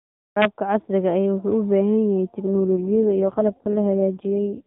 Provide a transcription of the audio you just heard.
Waraabka casriga ahi wuxuu u baahan yahay tignoolajiyada iyo qalabka la hagaajiyay.